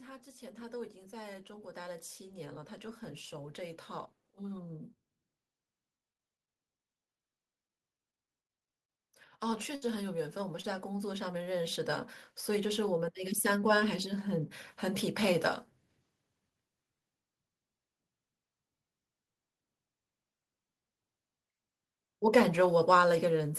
他之前，他都已经在中国待了七年了，他就很熟这一套。嗯。哦，确实很有缘分，我们是在工作上面认识的，所以就是我们的一个三观还是很很匹配的。我感觉我挖了一个人